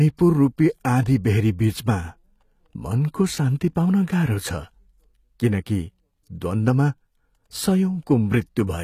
मणिपुररूपीआँधीबेहरी बिचमा मनको शान्ति पाउन गाह्रो छ, किनकि द्वन्द्वमा सयौँको मृत्यु